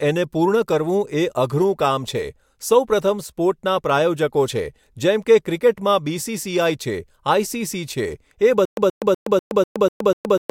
એને પૂર્ણ કરવું એ અઘરું કામ છે. સૌપ્રથમ સ્પોર્ટના પ્રાયોજકો છે જેમ કે ક્રિકેટમાં બિસિસિઆઈ છે આઈસિસિ છે એ